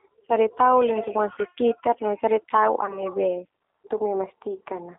Caritau lingkungan sekitar no caritau au nai be untuk memastikan.